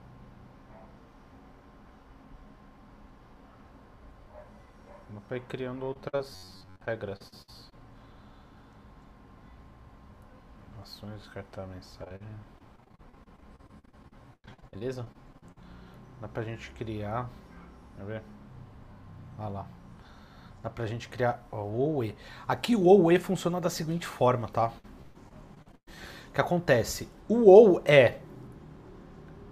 vai criando outras regras. Ações, descartar mensagem. Beleza? Dá pra gente criar. Quer ver? Olha lá. Dá pra gente criar o OE. Aqui o OE funciona da seguinte forma, tá? O que acontece? O OU é